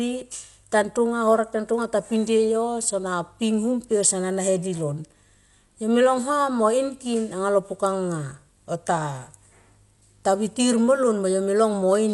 tan tonga horek tan tanga ta pin de yo sona ping hum pe sana nahe di lon. Yo me long huam mo inie